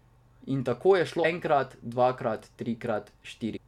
In tako je šlo enkrat, dvakrat, trikrat, štirikrat